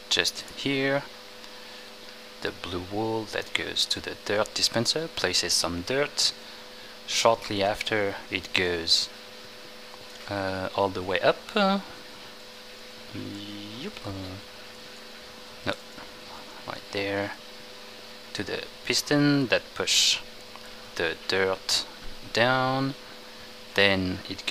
just here the blue wool that goes to the dirt dispenser, places some dirt. Shortly after it goes uh, all the way up. yep. No, right there. To the piston that push the dirt down. Then it